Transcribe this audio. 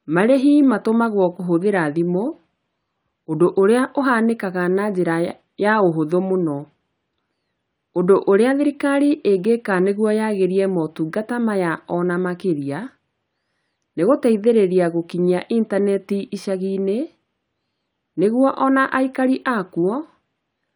marĩhi matũmagwo kũhũthĩra thimũ, ũndũ ũrĩa ũhanĩkaga na njĩra ya ũhũthũ mũno. Ũndũ ũrĩa thirikari ĩngĩka nĩguo yagĩrie motungata maya ona makĩria, nĩgũteithĩrĩria gũkinyia intaneti icagi-inĩ, nĩguo ona aikari akuo,